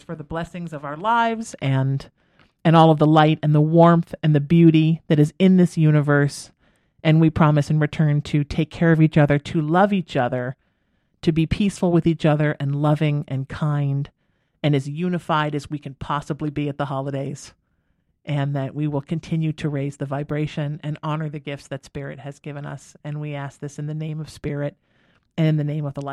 for the blessings of our lives and, and all of the light and the warmth and the beauty that is in this universe and we promise in return to take care of each other, to love each other, to be peaceful with each other and loving and kind and as unified as we can possibly be at the holidays. And that we will continue to raise the vibration and honor the gifts that Spirit has given us. And we ask this in the name of Spirit and in the name of the